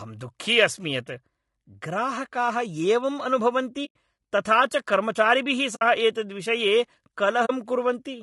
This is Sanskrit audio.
अहं दुःखी अस्मि यत् ग्राहकाः एवम् अनुभवन्ति तथा च कर्मचारिभिः सह एतद्विषये कलहं कुर्वन्ति।